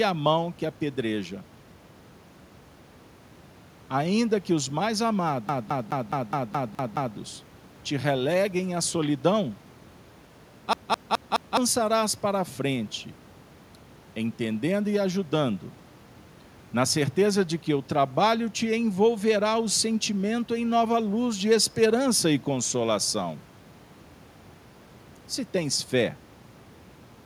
a mão que apedreja. Ainda que os mais amados te releguem à solidão, avançarás para a frente, entendendo e ajudando na certeza de que o trabalho te envolverá o sentimento em nova luz de esperança e consolação. Se tens fé,